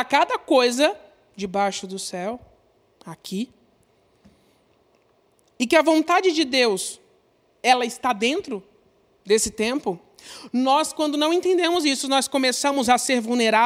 cada coisa debaixo do céu, aqui, e que a vontade de Deus, ela está dentro desse tempo, nós, quando não entendemos isso, nós começamos a ser vulneráveis